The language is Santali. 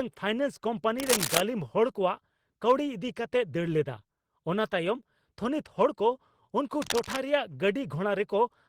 ᱯᱷᱟᱭᱱᱮᱱᱥ ᱠᱳᱢᱯᱟᱱᱤ ᱨᱮᱱ ᱜᱟᱹᱞᱤᱢ ᱦᱚᱲ ᱠᱚᱣᱟᱜ ᱠᱟᱣᱰᱤ ᱤᱫᱤ ᱠᱟᱛᱮᱫ ᱫᱟᱹᱲ ᱞᱮᱫᱟ, ᱚᱱᱟ ᱛᱟᱭᱚᱢ ᱛᱷᱟᱹᱱᱤᱛ ᱦᱚᱲ ᱠᱚ ᱩᱱᱠᱩ ᱴᱚᱴᱷᱟ ᱨᱮᱭᱟᱜ ᱜᱟᱹᱰᱤ ᱜᱷᱚᱲᱟ ᱨᱮᱠᱚ